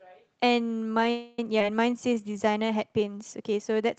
and mine ya and mine says designer hat paints so that's